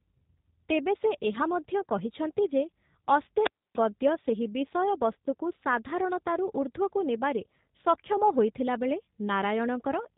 ତେବେ ସେ ଏହା ମଧ୍ୟ କହିଛନ୍ତି ଯେ, ଅଷ୍ଟେନଙ୍କ ଗଦ୍ୟ ସେହି ବିଷୟବସ୍ତୁକୁ ସାଧାରଣତାରୁ ଊର୍ଦ୍ଧ୍ୱକୁ ନେବାରେ ସକ୍ଷମ ହୋଇଥିଲା ବେଳେ ନାରାୟଣଙ୍କର